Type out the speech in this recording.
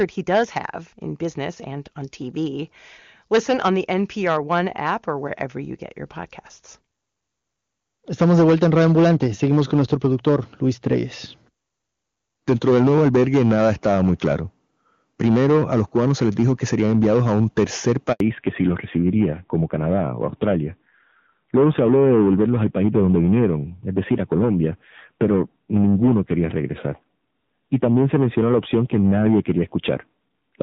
he does have in business and on TV. Listen on the NPR One app or wherever you get your podcasts. Estamos de vuelta en Radio Ambulante. Seguimos con nuestro productor, Luis Treyes. Dentro del nuevo albergue nada estaba muy claro. Primero, a los cubanos se les dijo que serían enviados a un tercer país que sí los recibiría, como Canadá o Australia. Luego se habló de devolverlos al país de donde vinieron, es decir, a Colombia, pero ninguno quería regresar. Y también se mencionó la opción que nadie quería escuchar, la